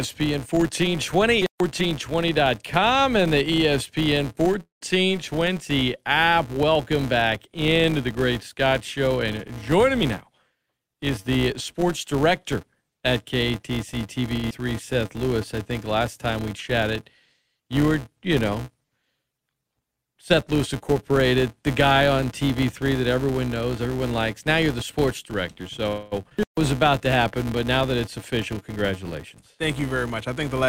ESPN 1420, 1420.com, and the ESPN 1420 app. Welcome back into the Great Scott Show. And joining me now is the sports director at KATC TV3, Seth Lewis. I think last time we chatted, you were, you know, Seth Lewis Incorporated, the guy on TV3 that everyone knows, everyone likes. Now you're the sports director. So it was about to happen, but now that it's official, congratulations. Thank you very much. I think the